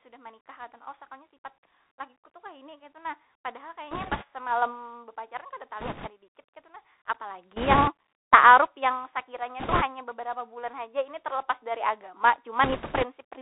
sudah manikah kaytu nah. Oh sakalinya sifat lakiku tu kayni, kaytu nah. Padahal kayanya pas semalem bepacaran kada talihat saridikit kaytu nah. Apalagi yang taaruf yang sakiranya tu hanya babarapa bulan haja ini terlepas dari agama. Cuma itu prinsip